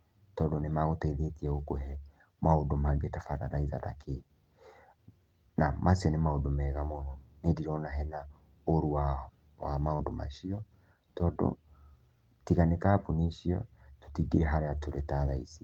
tondũ nĩ magũteithĩtie gũkũhe maũndũ mangĩ ta bataraithana kĩ, na macio nĩ maũndũ mega mũno, niĩ ndirona hena ũru wa maũndũ macio tondũ tiga nĩ kambuni icio, tũtingĩrĩ harĩa tũrĩ ta thaa ici,